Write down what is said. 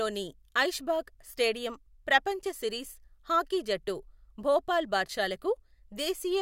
Aishbagh stadium ప్రపంచ series hockey జట్టు భోపాల్ బాద్షాలకు దేశీయ